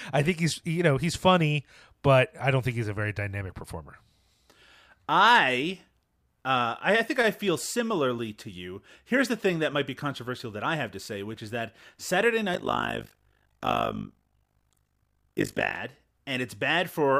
I think he's, you know, he's funny, but I don't think he's a very dynamic performer. I uh, I, I, think I feel similarly to you. Here's the thing that might be controversial that I have to say, which is that Saturday Night Live um, is bad, and it's bad for